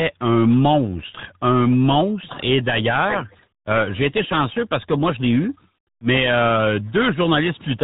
un monstre. Un monstre. Et d'ailleurs, euh, j'ai été chanceux parce que moi, je l'ai eu. Mais deux journalistes plus